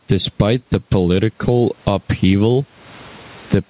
Despite the political upheaval, the